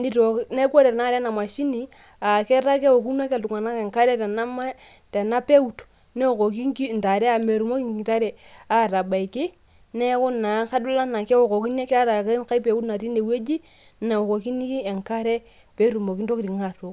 Neaku ore enaare enamashini ee ata keoku ake ltunganak enkare tenapeut neokoki ntare amu metumoki ntare atabaki neaku naa kadol anaa keokokini keata ake enkae peut teinewueji naokokini enkare petum ake ntokitin atook.